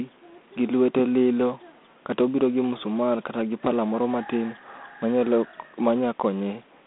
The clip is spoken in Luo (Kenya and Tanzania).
gilwete lilo kata obi gi musumal manyalo konye